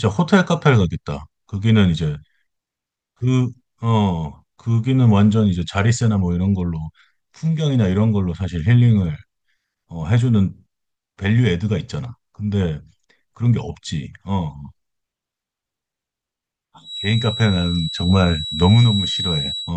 호텔 카페를 가겠다. 거기는 이제 그, 어, 거기는 완전 이제 자리세나 뭐 이런 걸로 풍경이나 이런 걸로 사실 힐링을 어, 해주는 밸류 애드가 있잖아. 근데 그런 게 없지. 어, 개인 카페 는 정말 너무너무 싫어해.